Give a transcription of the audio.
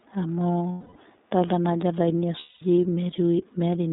amu dolta naa ajo olaini esuji meeta ewue eniko